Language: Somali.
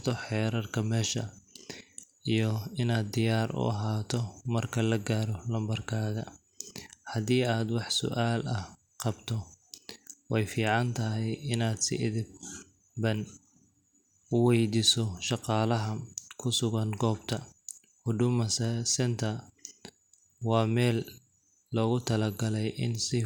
xeerarka meesha, iyo inaad diyaar u ahaato marka la gaaro lambarkaaga. Haddii aad wax su’aalo ah qabto, way fiicantahay inaad si edban u weydiiso shaqaalaha ku sugan goobta. Huduma Centre waa meel loogu talagalay in si